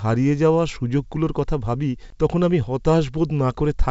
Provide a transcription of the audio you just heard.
হারিয়ে যাওয়া সুযোগগুলোর কথা ভাবি তখন আমি হতাশ বোধ না করে থাকতে